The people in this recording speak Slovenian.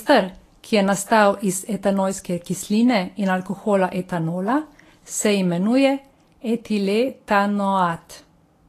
Ester, ki je nastal iz etanojske kisline in alkohola etanola, se imenuje etiletanoat.